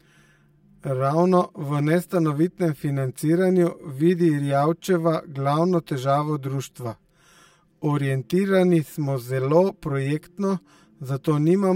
Ravno v nestanovitnem financiranju vidi Rijavčeva glavno težavo društva: "Orientirani smo zelo projektno, zato nimamo